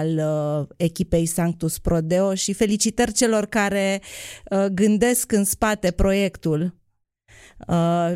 uh, echipei Sanctus Prodeo și felicitări celor care uh, gândesc în spate proiectul. Uh,